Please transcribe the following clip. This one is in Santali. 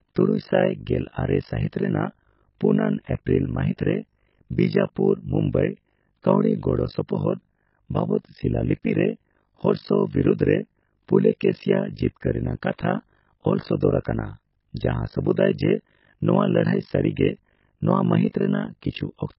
ᱛᱩᱨᱩᱭᱥᱟᱭ ᱜᱮᱞᱟᱨᱮ ᱥᱟᱦᱤᱛ ᱨᱮᱱᱟᱜ ᱯᱩᱱ ᱟᱱ ᱮᱯᱨᱤᱞ ᱢᱟᱦᱤᱛᱨᱮ ᱵᱤᱡᱟᱯᱩᱨᱼ ᱢᱩᱢᱵᱟᱭ ᱠᱟᱹᱣᱰᱤ ᱜᱚᱲᱚ ᱥᱚᱯᱚᱦᱚᱫ ᱵᱟᱵᱚᱫᱽ ᱥᱤᱞᱟᱞᱤᱯᱤᱨᱮ ᱦᱚᱨᱥᱚ ᱵᱤᱨᱩᱫᱷᱨᱮ ᱯᱩᱞᱚᱠᱮᱥᱤᱟᱜ ᱡᱤᱛᱠᱟᱹᱨ ᱨᱮᱱᱟᱜ ᱠᱟᱛᱷᱟ ᱚᱞ ᱥᱚᱫᱚᱨ ᱟᱠᱟᱱᱟ, ᱡᱟᱸᱦᱟ ᱥᱟᱹᱵᱩᱫᱟᱭ ᱡᱮ ᱱᱚᱣᱟ ᱞᱟᱹᱲᱦᱟᱹᱭ ᱥᱟᱹᱨᱤ ᱜᱮ ᱱᱚᱣᱟ ᱢᱟᱦᱤᱛ ᱨᱮᱱᱟᱜ ᱠᱤᱪᱷᱩ ᱚᱠᱛᱚ